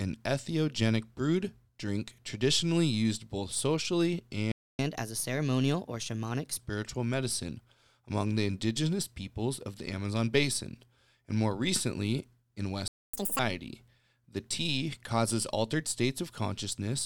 and ethiogenic brewed drink traditionally used both socially and as a ceremonial or shamanic spiritual medicine among the indigenous peoples of the Amazon basin, and more recently in Western society. The tea causes altered states of consciousness,